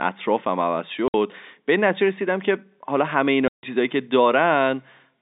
اطرافم عوض شد به نتیجه رسیدم که حالا همه اینا چیزایی که دارن